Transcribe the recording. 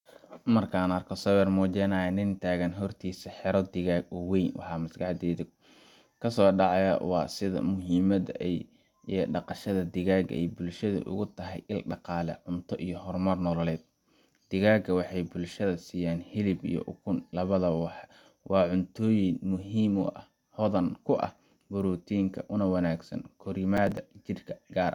Markaan arko sawir muujinaya nin taagan hortiisa xero digaag oo weyn, waxa maskaxda ka muuqda waa sida muhiimka ah ee dhaqashada digaagga ay bulshada uga tahay il dhaqaale, cunto, iyo horumar nololeed. Digaagga waxay bulshada siiyaan hilib iyo ukun labadaba waa cuntooyin muhiim ah oo hodan ku ah borotiinka, una wanaagsan korriimada jidhka, gaar